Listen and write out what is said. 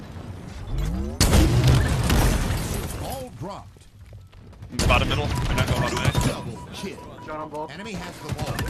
All dropped. Bottom middle. They're not going bottom A. Enemy has the ball.